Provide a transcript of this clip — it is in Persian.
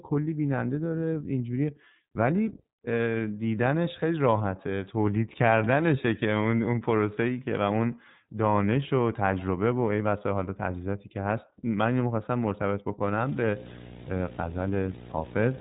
کلی بیننده داره اینجوری ولی دیدنش خیلی راحته تولید کردنشه که اون اون پروسه ای که و اون دانش و تجربه و ای بسا حالا تجهیزاتی که هست من اینو مرتبط بکنم به غزل حافظ